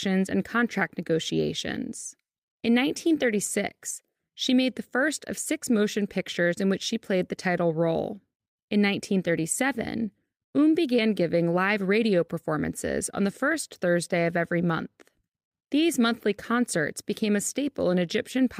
and contract negotiations. In 1936, she made the first of six motion pictures in which she played the title role. In 1937, Um began giving live radio performances on the first Thursday of every month. These monthly concerts became a staple in Egyptian